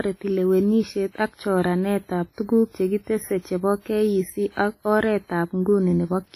lewenishet ak choranet ab tuguk chekikitesyi chebo KEC ak oretab nguni nebo